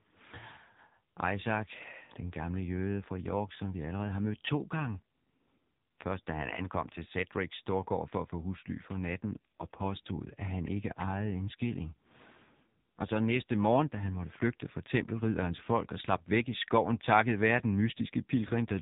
Isaac, den gamle jøde fra York, som vi allerede har mødt to gange. Først da han ankom til Cedrics storgård for at få husly for natten og påstod, at han ikke ejede en skilling. Og så næste morgen, da han måtte flygte fra tempelridderens folk og slap væk i skoven, takket være den mystiske pilgrim, der